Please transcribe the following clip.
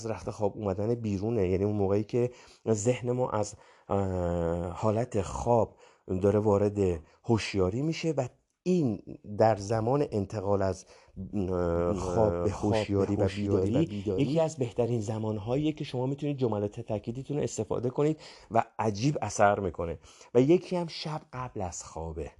رخت خواب اومدن بیرونه یعنی اون موقعی که ذهن ما از حالت خواب داره وارد هوشیاری میشه و این در زمان انتقال از خواب به هوشیاری و بیداری یکی از بهترین زمانهایی که شما میتونید جملات تأکیدیتون رو استفاده کنید و عجیب اثر میکنه و یکی هم شب قبل از خوابه